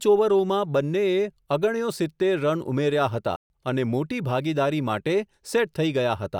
ઓવરોમાં બંનેએ, અગણ્યો સિત્તેર રન ઉમેર્યા હતા, અને મોટી ભાગીદારી માટે સેટ થઇ ગયા હતા.